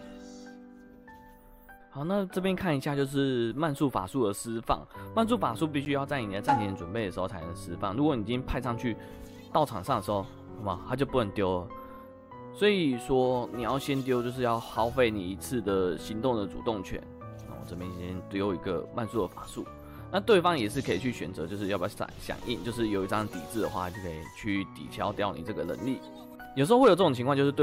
好，那这边看一下，就是慢速法术的释放。慢速法术必须要在你的战前准备的时候才能释放。如果你已经派上去到场上的时候，好吧，他就不能丢。所以说，你要先丢，就是要耗费你一次的行动的主动权。那我这边先丢一个慢速的法术。那对方也是可以去选择，就是要不要闪响应，就是有一张抵制的话，就可以去抵消掉你这个能力。有时候会有这种情况，就是对